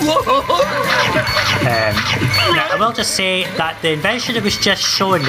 Um, now, I will just say that the invention that was just shown